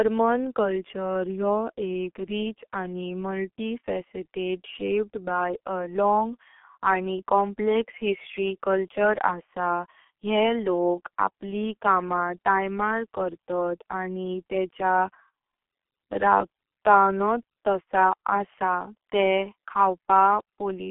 जर्मन संस्कृती यो एक रीच आणि multifaceted, shaped by a long and complex history culture असा। ये लोक आपली कामा टायमर करतात आणि तेंच्या रक्तांत तसा असा। ते खूप पॉलिसी